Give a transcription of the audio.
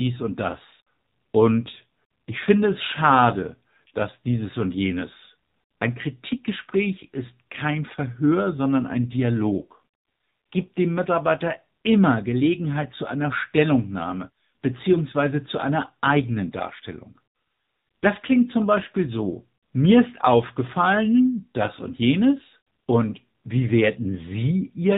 dies und das. Und ich finde es schade, dass dieses und jenes ein Kritikgespräch ist kein Verhör, sondern ein Dialog. Gibt dem Mitarbeiter immer Gelegenheit zu einer Stellungnahme bzw. zu einer eigenen Darstellung. Das klingt zum Beispiel so. Mir ist aufgefallen, das und jenes und wie werten Sie Ihr